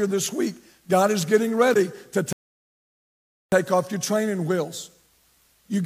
this week. God is getting ready to take off your training wheels. You